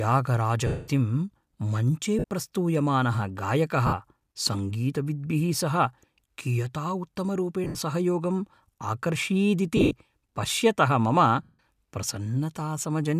त्यागराजकृतिं मञ्चे प्रस्तूयमानः गायकः सङ्गीतविद्भिः सह कियता उत्तमरूपेण सहयोगम् अकार्षीदिति पश्यतः मम प्रसन्नता समजनि।